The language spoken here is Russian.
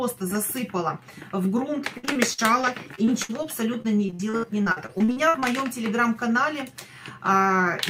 просто засыпала в грунт, перемешала, и ничего абсолютно не делать не надо. У меня в моем телеграм-канале а,